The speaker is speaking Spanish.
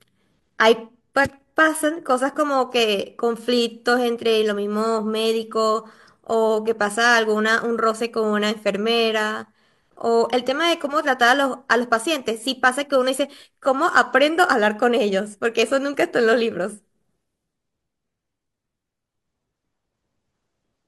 hay, pa- pasan cosas como que conflictos entre los mismos médicos o que pasa alguna, un roce con una enfermera o el tema de cómo tratar a los, a los pacientes. Sí pasa que uno dice, ¿cómo aprendo a hablar con ellos? Porque eso nunca está en los libros.